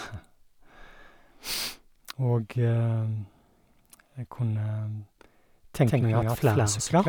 Og jeg kunne tenkt meg å hatt flere sykler.